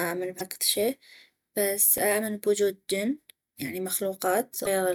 أآمن بهذ شي بس أآمن بوجود جن يعني مخلوقات غيغ